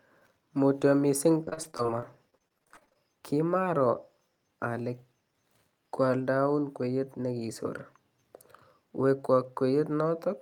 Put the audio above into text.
Mutyo missing' kastoma, kimaroo ole kwolndoun kweyot nekisorot, wekwon kweyot noton